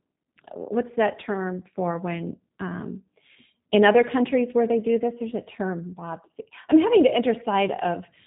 what's that term for when um, in other countries where they do this? There's a term, Bob. I'm having to enter side of